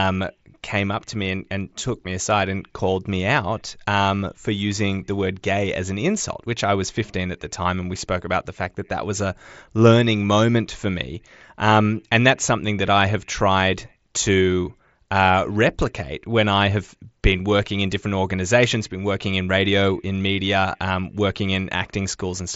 Um, came up to me and, and, took me aside and called me out um, for using the word gay as an insult, which I was 15 at the time, and we spoke about the fact that that was a learning moment for me. Um, and that's something that I have tried to uh, replicate when I have been working in different organizations, been working in radio, in media, um, working in acting schools and